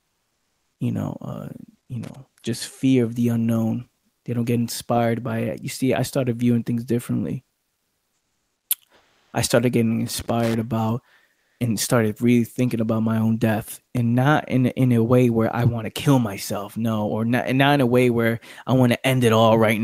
you know, uh, you know, just fear of the unknown. They don't get inspired by it. You see, I started viewing things differently. I started getting inspired about and started really thinking about my own death and not in in a way where I want to kill myself no or not and not in a way where I want to end it all right